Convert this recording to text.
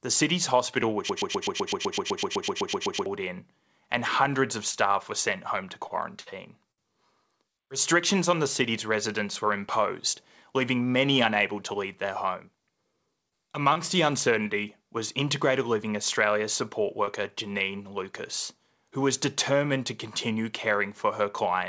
The city's hospital was called in, and hundreds of staff were sent home to quarantine. Restrictions on the city's residents were imposed, leaving many unable to leave their home. Amongst the uncertainty was Integrated Living Australia support worker Janine Lucas, who was determined to continue caring for her client,